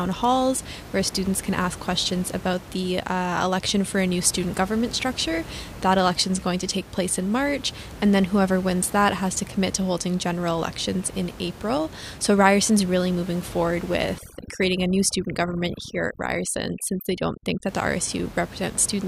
halls where students can ask questions about the uh, election for a new student government structure. That election is going to take place in March. And then, whoever wins that has to commit to holding general elections in April. So, Ryerson's really moving forward with creating a new student government here at Ryerson comparison since they don't think that the RSU represents students